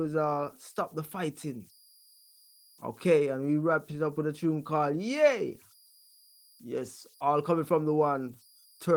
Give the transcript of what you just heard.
was uh Stop the Fighting. Okay, and we wrap it up with a tune called Yay. Yes, all coming from the one